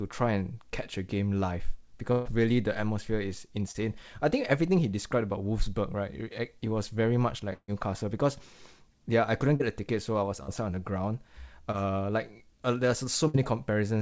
try and catch a game live because really the atmosphere is insane. I think everything he described about Wolfsburg, right, it, it was very much like Newcastle because yeah, I couldn't get a ticket, so I was outside on the ground. Uh, like uh, there's so many comparisons